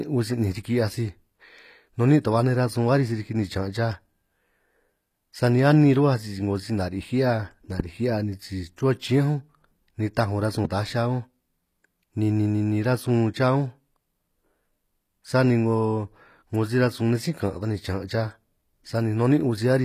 un si 'ninj riki 'hiaj sij, nun nin'in' ta ba nej rasun arij si riki ni chiñan' chaj, sani anin ruhuaj sisi 'ngo si nari' ki'hia nari' ki'hia ni si rruhua chiñán unj, nitaj 'ngo rasun taa cha unj ni ni ni ni rasun cha unj, sani 'ngo 'ngo si rasun nej sí kan ta ni chiñan' chaj sani nun ni'in' un si arij